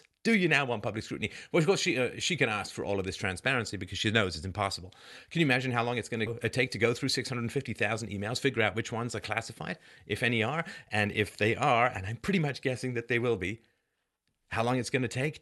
Do you now want public scrutiny? Well, of course, she, uh, she can ask for all of this transparency because she knows it's impossible. Can you imagine how long it's going to uh, take to go through 650,000 emails, figure out which ones are classified, if any are, and if they are, and I'm pretty much guessing that they will be, how long it's going to take